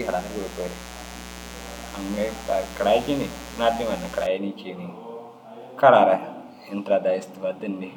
haraniŋire aŋ mire i daa karaji ni naddiman na karayinii cii ni kara raa ini tira daa stifadin ni